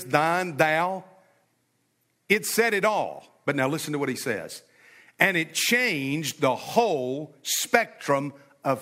Thine, Thou. It said it all. But now listen to what he says. And it changed the whole spectrum of